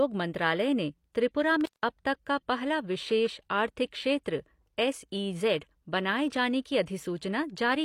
मंत्रालय ने त्रिुपरा में अब तक का पहला विशेष आर्थिक क्षेत्र एस ई ज़ेड बनाये जाने की अधिसूचना जारी